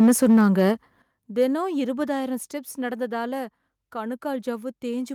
சொன்னாங்க... தினம் இருபதாயிரம் ஸ்டெப்ஸ் நடந்ததால கணுக்கால் ஜவ்வு தேஞ்சு